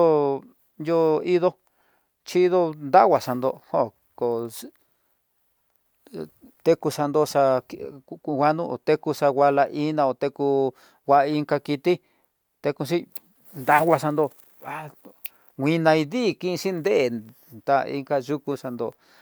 ho yo idó, chindo'o daguaxando jó ko tekuxando xa ki kuano, teku xanguala iná teku ngua inka kiti, teku xi nguala xando, ¡pas! Nguinaidii kixhin ndé ta inka yukú xandó